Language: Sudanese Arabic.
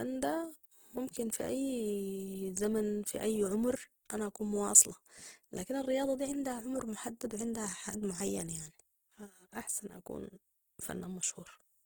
ده ممكن في اي زمن في عمر انا اكون مواصله لكن الرياضه دي عندها عمر محدد وعندها حد معين يعني احسن اكون فنان مشهور